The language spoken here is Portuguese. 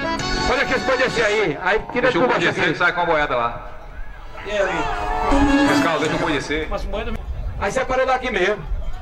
Olha o que pode descer aí. Aí tira tudo. Deixa o descer sai com a boiada lá. E aí? Fiscal, deixa eu conhecer. Aí se é aparelhar aqui mesmo.